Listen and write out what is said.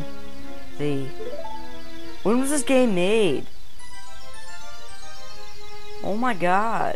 thee. When was this game made? Oh my god.